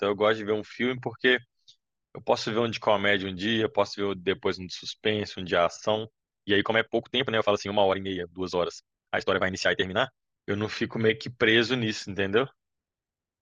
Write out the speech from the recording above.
eu gosto de ver um filme porque eu posso ver um de comédia um dia, eu posso ver depois um de suspense, um de ação, e aí como é pouco tempo, né, eu falo assim, uma hora e meia, duas horas, a história vai iniciar e terminar, eu não fico meio que preso nisso, entendeu?